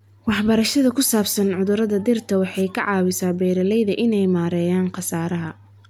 Waxbarashada ku saabsan cudurrada dhirta waxay ka caawisaa beeralayda inay maareeyaan khasaaraha.